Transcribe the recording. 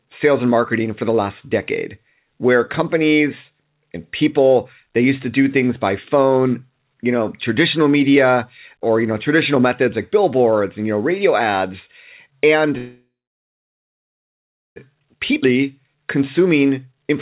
sales and marketing for the last decade where companies and people they used to do things by phone, you know traditional media or you know traditional methods like billboards and you know radio ads and people primarily consuming